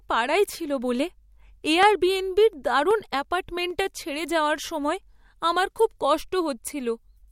পাড়ায় ছিল বলে এয়ারবিএনবি'র দারুণ অ্যাপার্টমেন্টটা ছেড়ে যাওয়ার সময় আমার খুব কষ্ট হচ্ছিল।